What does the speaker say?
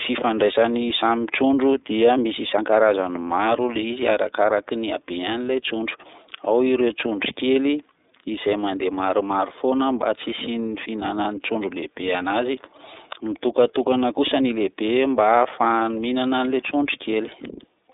fifandraisany samy trondro dia misy isan-karazany maro le izy arakaraka ny habehany ilay trondro, ao ireo trondro kely izay mandeha maromaro foana mba tsy hisian'ny fihinanan'ny trondro lehibe anazy, mitokatokana kosa ny lehibe mba ahafahany mihinana ilay trondro kely.